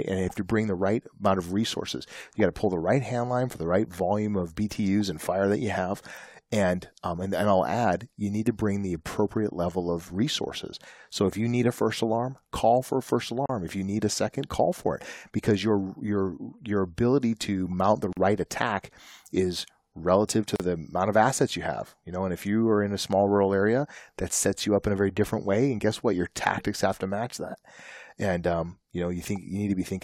And if you bring the right amount of resources, you got to pull the right hand line for the right volume of BTUs and fire that you have. And, um, and, and I'll add, you need to bring the appropriate level of resources. So if you need a first alarm, call for a first alarm. If you need a second, call for it because your your your ability to mount the right attack is relative to the amount of assets you have, you know, and if you are in a small rural area, that sets you up in a very different way. And guess what? Your tactics have to match that. And, um, you know, you think you need to be thinking